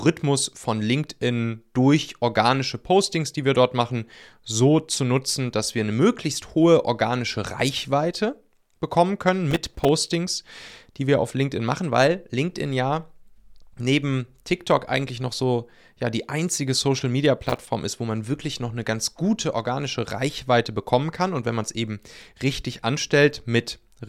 Algorithmus von LinkedIn durch organische Postings, die wir dort machen, so zu nutzen, dass wir eine möglichst hohe organische Reichweite bekommen können mit Postings, die wir auf LinkedIn machen, weil LinkedIn ja neben TikTok eigentlich noch so ja die einzige Social Media Plattform ist, wo man wirklich noch eine ganz gute organische Reichweite bekommen kann. Und wenn man es eben richtig anstellt mit